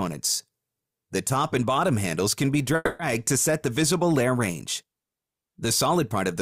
components. The top and bottom handles can be dragged to set the visible layer range. The solid part of the